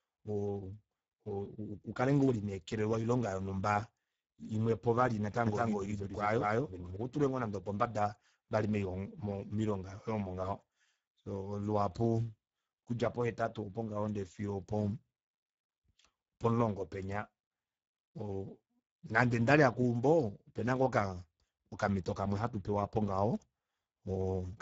oo oo ukale ngoo welineekelelwa oilonga yonhumba imwepo vali natango idulife pwaayo ovenee utulwe ngoo nande opombada moilonga yoye omo ngaho luhapu okudja pohetatu opo ngaho ndee fiyo opomulongo penya oo nande ndalya keumbo opena ngoo oka okamito kamwe hatu pewa opo ngaho okamito